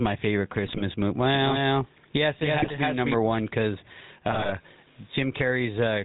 my favorite Christmas movie. Well Yes, it has to be number one because uh, Jim Carrey's uh,